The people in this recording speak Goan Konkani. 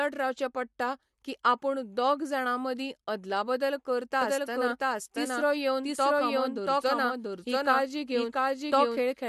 रावचें पडटा की आपूण दोग जाणां मदीं अदला बदल करता आसतना तिसरो येवन तो खांबो धरचो ना ही काळजी घेवन तो खेळ